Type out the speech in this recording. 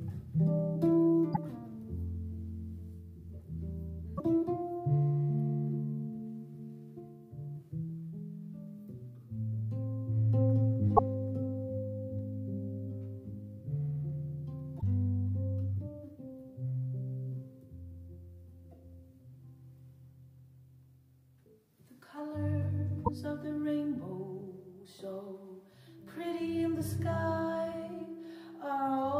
of the rainbow so pretty in the sky are